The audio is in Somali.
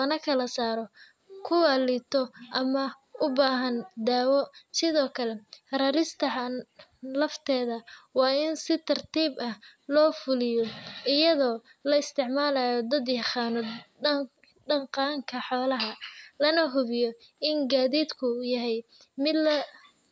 kala saaro kuwa liita ama u baahan daawo. Sidoo kale, rarista lafteeda waa in si tartiib ah loo fuliyaa iyadoo la isticmaalayo dad yaqaanna dhaqanka xoolaha, lana hubiyo in gaadiidku yahay mid